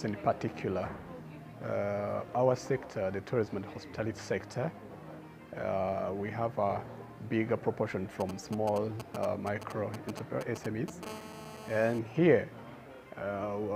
in particular, uh, our sector, the tourism and hospitality sector, uh, we have a bigger proportion from small uh, micro SMEs. And here uh,